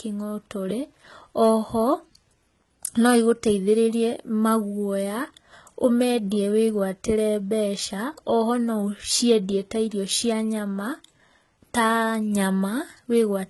kĩng'otore, oho, no ĩgũtethĩrĩrie maguoya, ũmendie wĩgwatĩre mbeca, oho na ũciendie ta irio cia nyama, ta nyama, wĩgwatĩre